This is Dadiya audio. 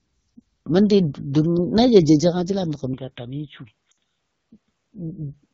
məndi dun naja jou janga jəl a məgəm ja twami n su